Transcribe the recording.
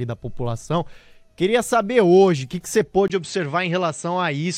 da população. Queria saber hoje, o que, que você pôde observar em relação a isso